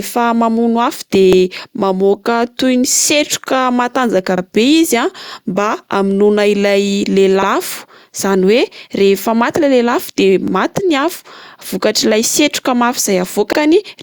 rehefa mamono afo de mamoka toy ny setroka matanjaka be izy a mba hamonoana ilay lelafo izany oe rehefa maty ilay lelafo de maty ny afo, vokatry ny setroka mafy izay avokany